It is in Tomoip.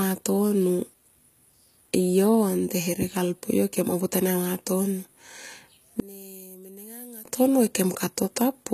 vatono, yo vantem herek alpuyo kem mo putanya vatono. Ne menenga anga toro kem kato ta pu,